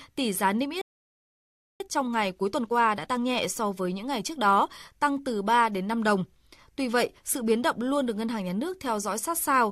tỷ giá niêm yết trong ngày cuối tuần qua đã tăng nhẹ so với những ngày trước đó, tăng từ 3 đến 5 đồng. Tuy vậy, sự biến động luôn được ngân hàng nhà nước theo dõi sát sao,